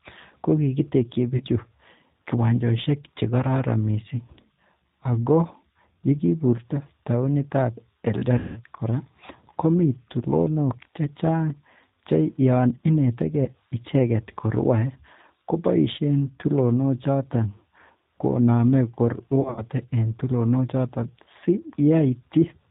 kokikitekyi bichu kiwachosiek chekororon missing ako yekiburta taonitab Eldoret komi tulinok checheng che Yoon inetekei icheket ko rwaet kobsishen tulinok choto , konamei koruate en tulinok choto SI yaityi